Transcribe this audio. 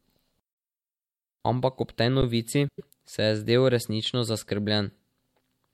Ampak ob tej novici se je zdel resnično zaskrbljen.